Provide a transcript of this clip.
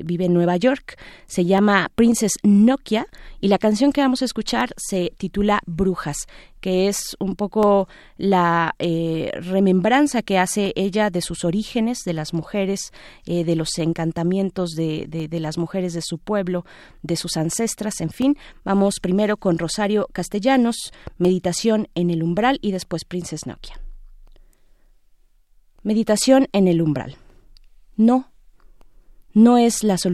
vive en Nueva York. Se llama Princess Nokia y la canción que vamos a escuchar se titula Brujas, que es un poco la eh, remembranza que hace ella de sus orígenes, de las mujeres, eh, de los encantamientos de, las mujeres de su pueblo, de sus ancestras, en fin. Vamos primero con Rosario Castellanos, Meditación en el Umbral y después Princesa Nokia. Meditación en el Umbral. No, no es la